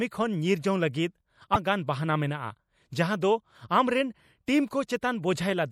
ᱠᱷᱚᱱ ᱧᱤᱨ ᱡᱚᱝ ᱞᱟᱹᱜᱤᱫ ᱜᱟᱱ ᱵᱟᱦᱟᱱᱟ ᱢᱮᱱᱟᱜᱼᱟ ᱡᱟᱦᱟᱸᱫᱚ ᱟᱢᱨᱮᱱ ᱴᱤᱢᱠᱚ ᱪᱮᱛᱟᱱ ᱵᱳᱡᱷᱟᱭ